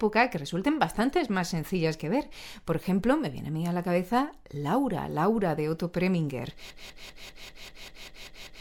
época que resulten bastante más sencillas que ver. Por ejemplo, me viene a mí a la cabeza Laura, Laura de Otto Preminger,